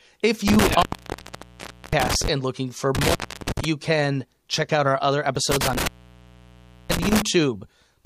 If and looking for you can check out our other episodes YouTube.